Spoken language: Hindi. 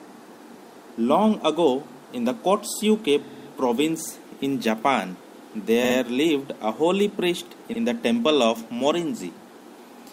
long ago in the Kotsuke के province in Japan there lived a holy priest in the temple of मोरिंजी